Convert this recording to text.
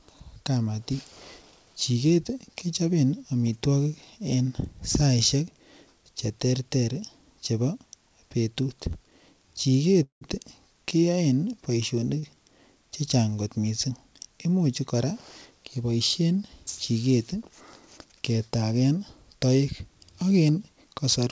kokamati ako chikeet kechobee omitwokik en saishek cheterter chebo betut, chikeet keyoe boishonik chechang kot mising imuch kora keboishen chiket ketakeen toek ak en kasorwek